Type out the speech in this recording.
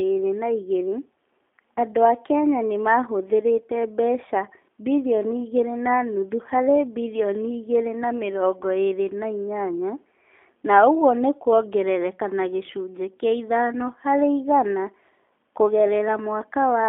ĩĩrĩ na igĩrĩ, andũ a Kenya nĩ mahũthĩrĩte mbeca bilioni igĩrĩ na nuthu harĩ bilioni igĩrĩ na mĩrongo ĩĩrĩ na inyanya, na ũguo nĩ kuongerereka na gĩcunjĩ kĩa ithano harĩ igana kũgerera mwaka wa